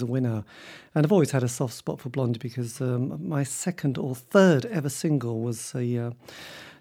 a winner. And I've always had a soft spot for Blondie because um, my second or third ever single was a. Uh,